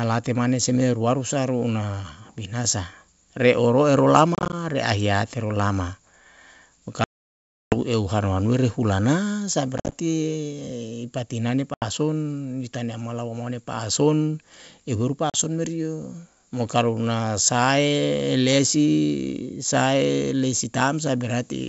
halate mane se me ruaru saru una binasa re oro ero lama re ahiate rolama, mo kalu rueu hanu anue re hulana sa berarti i patinane pa'ason uitane ama lau amone pa'ason ehu eru pa'ason merio mo kalu na sahae e lesi sahae lesi tamsa berarti